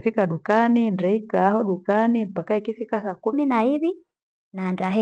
ndefika dukani ndeikaho dukani mpaka ikifika saa kumi na iwi nandahewia